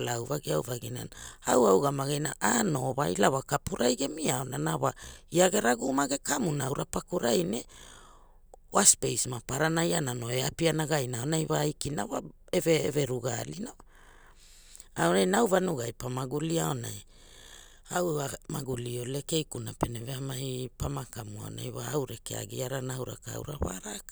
au vagi au vagi na au a ugamagina ano wa ila wa kapurai ge mia aona wa gia gera gu ama ge kamuna aura pakurai ne wa speis maparara iana io e gapiana ga ira aurai aikina wa eve eve ruga alina wa aua maguli ole keihuna pene veamai pana kamu aunai wa au rekea a agia rana aura wa raka.